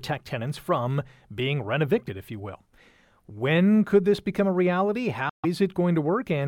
protect tenants from being renovicted, if you will. When could this become a reality? How is it going to work? And